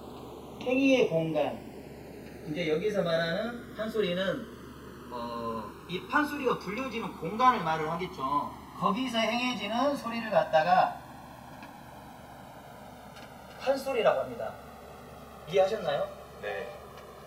행위의 공간 이제 여기서 말하는 판소리는 어, 이 판소리가 불려지는 공간을 말을 하겠죠. 거기서 행해지는 소리를 갖다가 판소리라고 합니다. 이해하셨나요? 네.